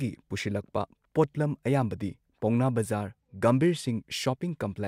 ꯄꯨꯁꯤꯜꯂꯛꯄ ꯄꯣꯠꯂꯝ ꯑꯌꯥꯝꯕꯗꯤ ꯄꯥꯎꯅꯥ ꯕꯖꯥꯔ, ꯒꯝꯚꯤꯔ ꯁꯤꯡ ꯁꯣꯄꯤꯡ ꯀꯝꯄ꯭ꯂꯦꯛꯁ